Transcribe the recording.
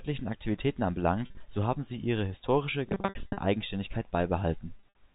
örtlichen Aktivitäten anbelangt, so haben sie ihre historische gewachsene Eigenständigkeit beibehalten.